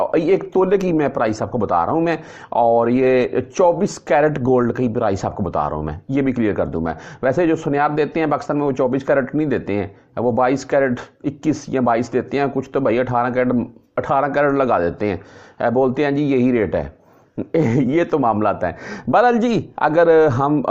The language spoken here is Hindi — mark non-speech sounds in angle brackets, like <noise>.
एक तोले की मैं प्राइस आपको बता रहा हूँ मैं और ये 24 कैरेट गोल्ड की प्राइस आपको बता रहा हूँ मैं ये भी क्लियर कर दूँ मैं वैसे जो सुनियार देते हैं पाकिस्तान में वो 24 कैरेट नहीं देते हैं वो 22 कैरेट 21 या 22 देते हैं कुछ तो भाई 18 कैरेट 18 कैरेट लगा देते हैं बोलते हैं जी यही रेट है <laughs> ये तो मामला है बहरहाल जी अगर हम